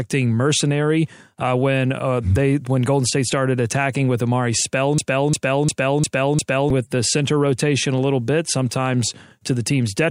protecting mercenary uh, when uh, they when Golden State started attacking with Omari Spellman. with the center rotation a little bit, sometimes to the team's